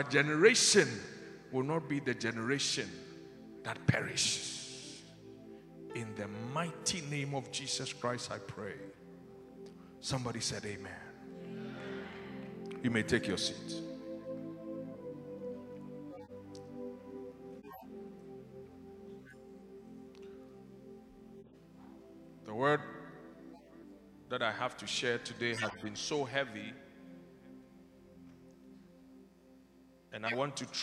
generation will not be the generation that perishes. In the mighty name of Jesus Christ, I pray. Somebody said, Amen. amen. You may take your seat. The word that I have to share today has been so heavy. And I want to